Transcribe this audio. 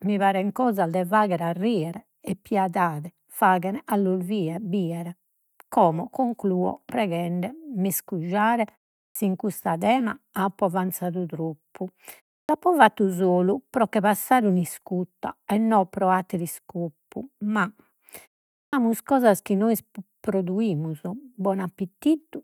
mi paren cosas de faghere a riere, e piedade fagen a los bidere. Como concluo preghende 'e m'iscujare si in custu tema apo avanzadu troppu, l'apo fattu solu pro che passare un'iscutta, e non pro ma amus cosas chi nois produimus, bon'appitittu,